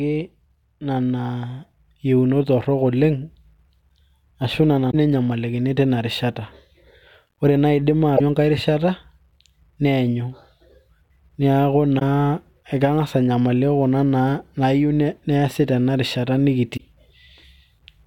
nena yieunot torrok oleng ashu nena nenyamalikini tina rishata ore naidim enkay rishata neenyu niaku naa ekang'as anyamaliki naa kuna nayieu neasi tena rishata nikitii.